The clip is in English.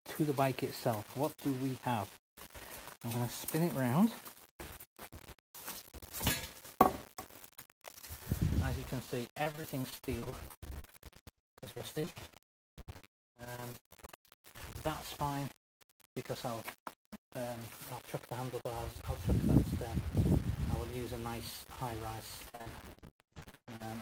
to the bike itself, what do we have? I'm going to spin it round. As you can see, everything's steel is rusty. Um, that's fine because I'll um, I'll chuck the handlebars, I'll chuck that stem. I will use a nice high-rise stem, um,